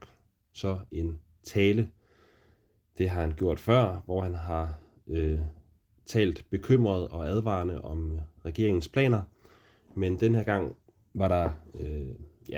så en tale. Det har han gjort før, hvor han har øh, talt bekymret og advarende om regeringens planer, men den her gang var der øh,